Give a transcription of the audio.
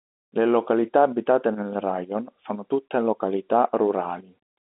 Le località abitate nel rajon sono tutte località rurali.